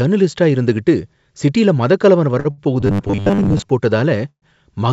ஜர்னலிஸ்ட்டா இருந்துகிட்டு, சிட்டில மதக் கலவரம் வரப்போகுதுன்னு பொய்யான நியூஸ் போட்டதால,